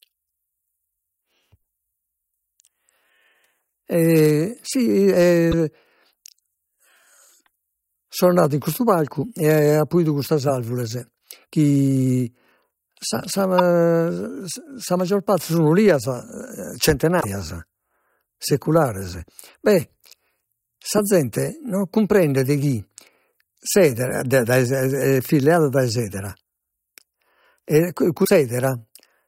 si so andadu in custu parcu e apo 'idu custos arvures chi sa sa sa maggior parte sun olias centenarias seculares, bè sa zente non cumprendet chi s'edera dai dai fit leada dai s'edera e cuss'edera